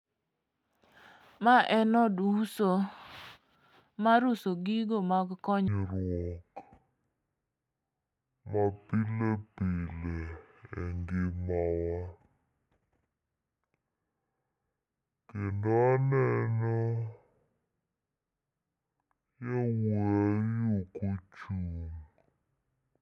Ma en od uso mar uso gigo mag konyruok mapile pile e ngimawa, kendo aneno jawuoyi ariyo